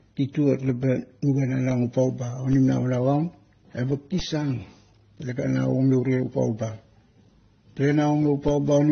tituot laba nuga nalang upau ba onim navanap aun, eba kisang. Telega na ong me urie upau ba, talega na ong me upauba onim